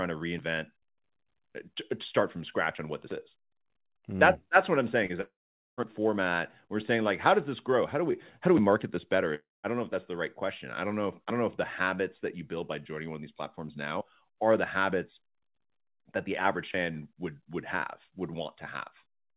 trying to reinvent uh, uh, to start from scratch on what this is mm. that's that's what i'm saying is current format we're saying like how does this grow how do we how do we market this better don't know if that's the right question i don't know if i don't know if the habits that you build by joining one of these platforms now are the habits that the average fan would would have would want to have